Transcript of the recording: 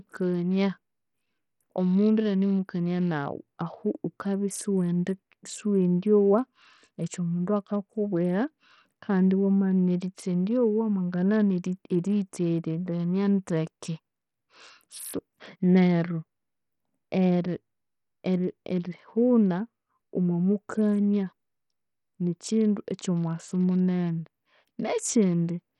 ighunamukania omundu inianamukania naghu, ahu ghukabya isiwendyowa okyomundu akakubwira kandi wamaghana erithendyowa mwanginaghana eri- erithendi yitheghererangania ndeke. So, neryo eri- erighuna omwamukania nikyindu ekyomughasu munene. Nekyindi